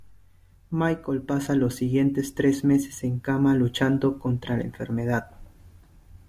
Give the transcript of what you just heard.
Michael pasa los siguientes tres meses en cama luchando contra la enfermedad.